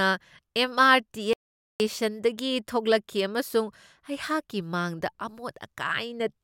M. R. T. ꯁ꯭ꯇꯦꯁꯟꯗꯒꯤ ꯊꯣꯛꯂꯛꯈꯤ ꯑꯃꯁꯨꯡ ꯑꯩꯍꯥꯛꯀꯤ ꯃꯥꯡꯗ ꯑꯃꯣꯠ ꯑꯀꯥꯏꯅ